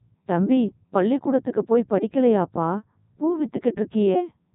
தம்பி பள்ளிக்கூடத்துக்கு போய் படிக்கலையா பா? பூ வித்துக்கிட்டு இருக்கியே.